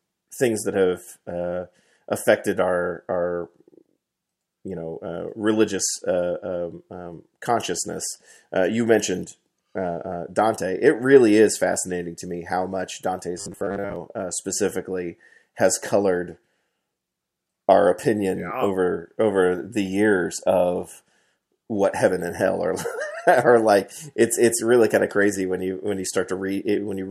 things that have uh, affected our our you know uh, religious uh, um, um, consciousness, uh, you mentioned. Uh, Dante. It really is fascinating to me how much Dante's Inferno specifically has colored our opinion yeah. over over the years of what heaven and hell are or like it's it's really kind of crazy when you when you start to read it, when you